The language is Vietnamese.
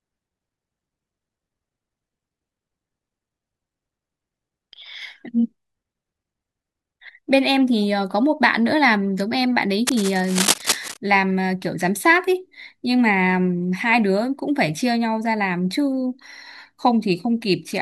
Bên em thì ờ, có một bạn nữa làm giống em, bạn ấy thì ờ, làm ờ, kiểu giám sát ấy. Nhưng mà ừm, hai đứa cũng phải chia nhau ra làm chứ không thì không kịp chị